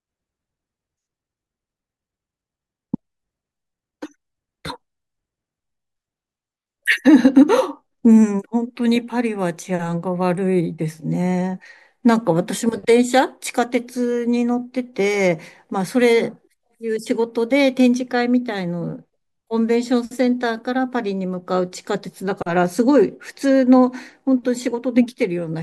うん、本当にパリは治安が悪いですね。なんか私も電車、地下鉄に乗ってて、まあそれ、いう仕事で展示会みたいの、コンベンションセンターからパリに向かう地下鉄だから、すごい普通の、本当に仕事で来てるような